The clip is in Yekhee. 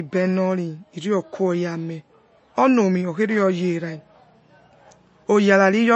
ibenori iriokuyamah onomi okherio yerera oyara